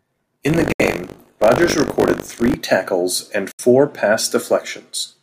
In the game, Rogers recorded three tackles and four pass deflections.